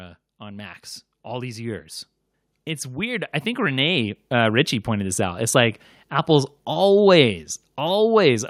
on macs all these years it's weird i think rene uh, ritchie pointed this out it's like apple's always always